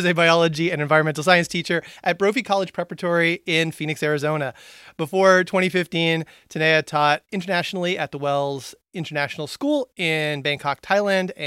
a biology and environmental science teacher at Brophy College Preparatory in Phoenix, Arizona. Before 2015, Tanea taught internationally at the Wells International School in Bangkok, Thailand,